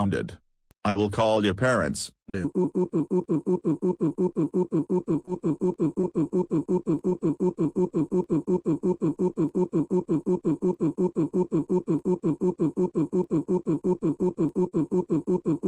I will call your parents. No. Get